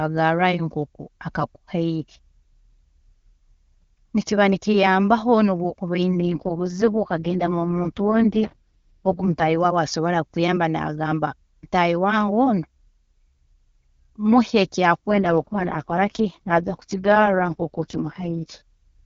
okakagaarrayo nkoku akakuhaire, nikiba nikiyambaho nobu okuba oyine nkobuzibu okagenda mwomuntu ondi, ogu mutaahi waawe asobola kukuyamba nagamba mutaahi wange onu, muhe eki akwenda habwookuba naija kukoraki, naija kukigaarra nkoku okimuhaire.